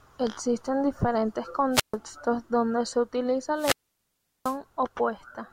Existen diferentes contextos dónde se utiliza opuesta.